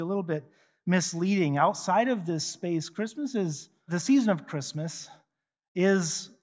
a little bit misleading. Outside of this space, Christmas is the season of Christmas is